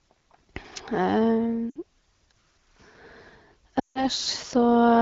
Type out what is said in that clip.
Ellers så...